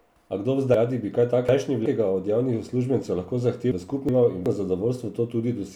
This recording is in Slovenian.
A kdo v zdajšnji vladi bi kaj takega od javnih uslužbencev lahko zahteval in v skupno zadovoljstvo to tudi